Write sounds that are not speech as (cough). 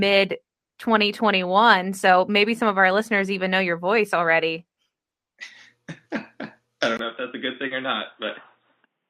mid 2021. So maybe some of our listeners even know your voice already. (laughs) I don't know if that's a good thing or not, but